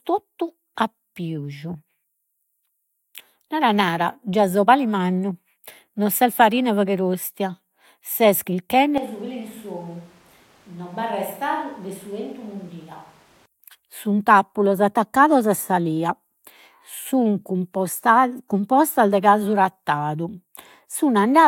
totu a. Nara nara già so pali mannu, non ses farina 'e fagher'ostia, ses chirchende su pilu in s'ou. No b'at restadu de su entu. Sun tappulos attaccados a salia, sun cumpostas de casu rattadu, sun andados